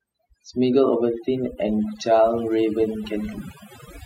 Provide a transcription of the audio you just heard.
Smiggle Ovaltine and Fjallraven Kanken